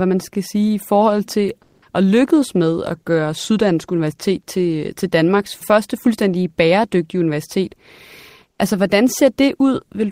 hvad man skal sige, i forhold til at lykkes med at gøre Syddansk Universitet til, til Danmarks første fuldstændig bæredygtige universitet, Altså, hvordan ser det ud? Vil